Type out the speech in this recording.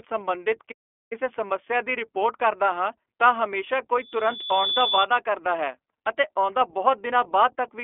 ਸੰਬੰਧਿਤ ਕਿਸੇ ਸਮੱਸਿਆ ਦੀ ਰਿਪੋਰਟ ਕਰਦਾ ਹਾਂ ਤਾਂ ਹਮੇਸ਼ਾ ਕੋਈ ਤੁਰੰਤ ਆਉਣ ਦਾ ਵਾਅਦਾ ਕਰਦਾ ਹੈ ਅਤੇ ਆਉਂਦਾ ਬਹੁਤ ਦਿਨਾਂ ਬਾਅਦ ਤੱਕ ਵੀ